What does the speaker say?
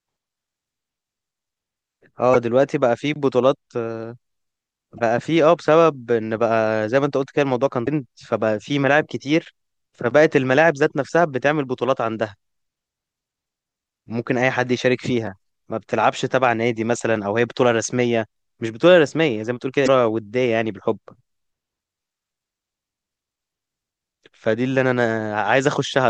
اه دلوقتي بقى في بطولات بقى في اه بسبب ان بقى زي ما انت قلت كده الموضوع كان ترند فبقى في ملاعب كتير فبقت الملاعب ذات نفسها بتعمل بطولات عندها ممكن اي حد يشارك فيها ما بتلعبش تبع نادي مثلا او هي بطولة رسمية مش بطولة رسمية زي ما تقول كده بطولة ودية يعني بالحب فدي اللي انا انا عايز اخشها